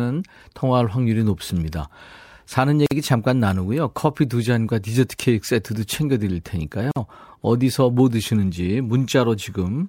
통화할 확률이 높습니다. 사는 얘기 잠깐 나누고요. 커피 두 잔과 디저트 케이크 세트도 챙겨드릴 테니까요. 어디서 뭐 드시는지 문자로 지금,